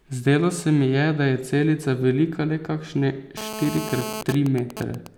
Zdelo se mi je, da je celica velika le kakšne štiri krat tri metre.